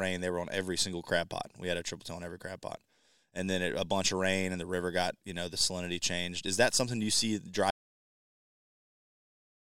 rain. They were on every single crab pot. We had a triple tail on every crab pot. And then it, a bunch of rain, and the river got you know the salinity changed. Is that something you see driving